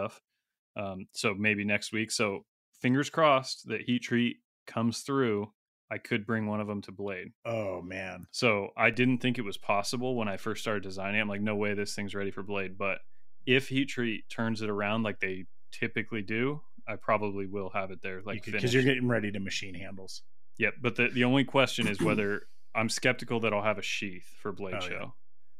stuff. Um, so maybe next week. So fingers crossed that Heat Treat comes through. I could bring one of them to Blade. Oh man. So I didn't think it was possible when I first started designing it. I'm like, no way this thing's ready for Blade. But if Heat Treat turns it around like they typically do, I probably will have it there. Like because you are getting ready to machine handles. Yep, but the the only question is whether I'm skeptical that I'll have a sheath for Blade oh, Show. Yeah.